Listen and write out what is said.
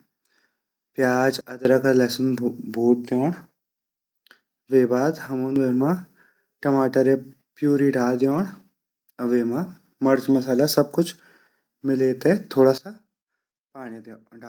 प्याज अदरक अर लहसुन भुंड अर वेगा बाद हमुन वेमा टमाटरे प्यूरी ढाल दयोंड अर वेमा मर्च मसाला सब कुछ मिले ते पांडी ढाल दयोंड।